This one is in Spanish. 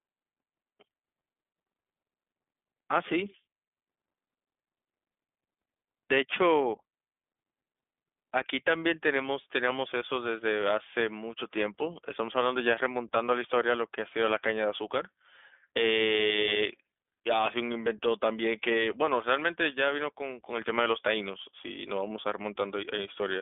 Ah, sí. De hecho, aquí también tenemos, tenemos eso desde hace mucho tiempo. Estamos hablando ya remontando a la historia lo que ha sido la caña de azúcar. Eh, ah, hace un invento también que, bueno, realmente ya vino con, con el tema de los taínos, si nos vamos a remontando en historia,